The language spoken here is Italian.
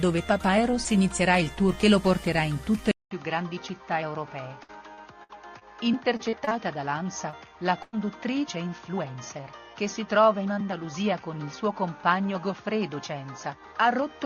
dove Papa Eros inizierà il tour che lo porterà in tutte le più grandi città europee. Intercettata da Lanza, la conduttrice influencer, che si trova in Andalusia con il suo compagno Goffredo Cenza, ha rotto il